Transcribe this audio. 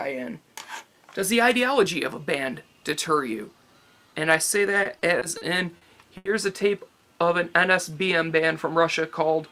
in. Does the ideology of a band deter you? And I say that as in, here's a tape of an NSBM band from Russia called